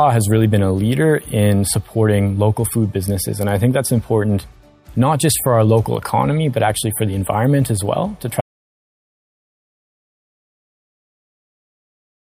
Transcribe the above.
has really been a leader in supporting local food businesses. And I think that's important, not just for our local economy, but actually for the environment as well, to try